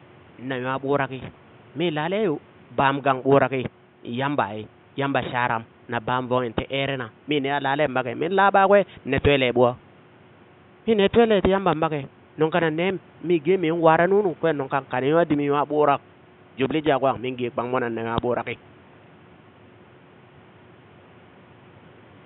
na nwa ɓuraki, mi laleyo bam gang ɓuraki Yamba ai, Yamba sharam na bam vong ti ere na, mi neha lale ɓake? min laa ɓakwe nne wele ɓwa? mii ne twele ti Yamban ɓake? nuŋ kana nem mige min wara nunu kwen nuŋ kan kane nwa dimi nwa ɓurak. jubli jwakang min ge kpak mwana na nwa ɓuraki.